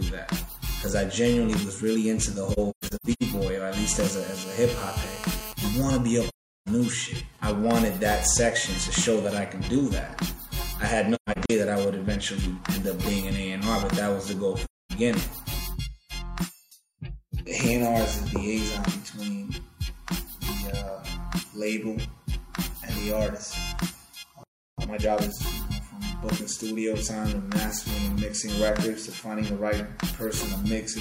that. Because I genuinely was really into the whole, as a b-boy, or at least as a, as a hip-hop head, you want to be up new shit. I wanted that section to show that I can do that. I had no idea that I would eventually end up being an A&R, but that was the goal from beginning. The A&R is the liaison between the uh, label and the artist. Uh, my job is booking studio time to mastering and mixing records to finding the right person to mix and